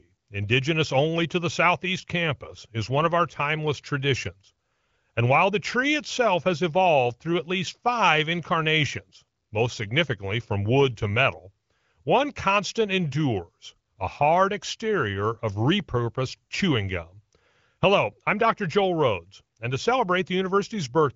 indigenous only to the southeast campus, is one of our timeless traditions. And while the tree itself has evolved through at least five incarnations, most significantly from wood to metal, one constant endures a hard exterior of repurposed chewing gum. Hello, I'm Dr. Joel Rhodes, and to celebrate the university's birthday,